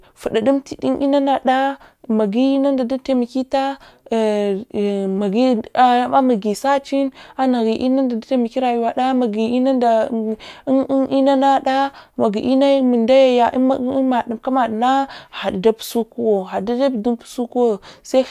fada dun inanada magi inunda datarmakita amagi searching nughi inunda dataimakit rayuwada magi inunda inanada inayada inaya mun dayaya unmade unkumadna hadidapusukuwo had dajeb dun pusukuwo